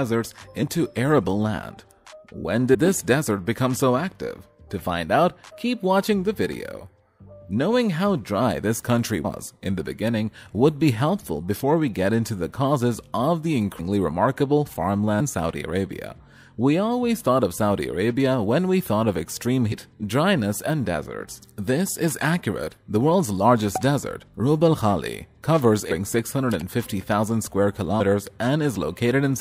deserts into arable land. When did this desert become so active? To find out, keep watching the video. Knowing how dry this country was in the beginning would be helpful before we get into the causes of the increasingly remarkable farmlands in Saudi Arabia. We always thought of Saudi Arabia when we thought of extreme heat, dryness and deserts. This is accurate. The world's largest desert, Rub al Khali, covers a 650,000 square kilometers and is located in